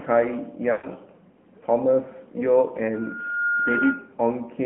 Kay Yang Thomas Yeo and David Ong